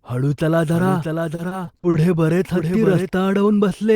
हळू चला जरा. पुढे बरेच हत्ती रस्ता अडवून बसलेत.